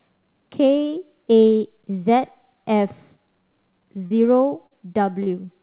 K A Z F zero W